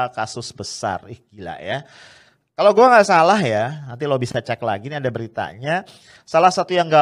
kasus besar. Ih gila ya. Kalau gue nggak salah ya, nanti lo bisa cek lagi, ini ada beritanya. Salah satu yang gak